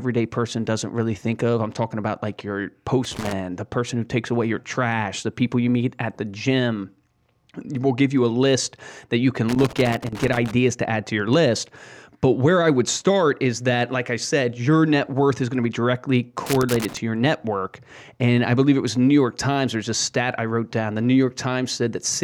everyday person doesn't really think of. I'm talking about like your postman, the person who takes away your trash, the people you meet at the gym. We'll give you a list that you can look at and get ideas to add to your list. But where I would start is that, like I said, your net worth is going to be directly correlated to your network. And I believe it was New York Times, there's a stat I wrote down. The New York Times said that